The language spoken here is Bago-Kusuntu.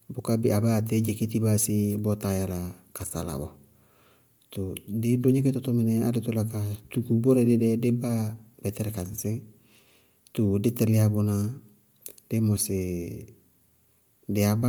Bʋká bii a "báa atɛɛ dzekéti báa séé bɔɔ táa yála ka sálá bɔɔ. Too dɩí dʋ gníkítɔ tʋ mɩnɛɛ álɩ dí kaa tuku bʋrɛ dɛɛ dí báa gbɛtɛrɛ ka lísí, too dí tɛlíya bʋná díí mɔsɩ dí abáa